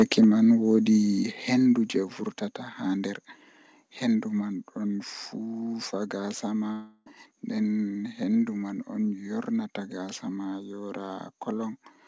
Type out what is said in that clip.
nyamdu beldum.